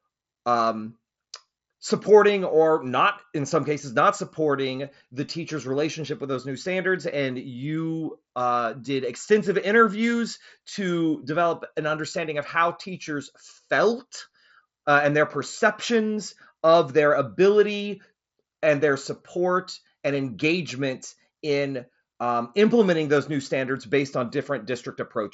um, supporting or not in some cases not supporting the teacher's relationship with those new standards and you uh, did extensive interviews to develop an understanding of how teachers felt uh, and their perceptions of their ability and their support and engagement in um, implementing those new standards based on different district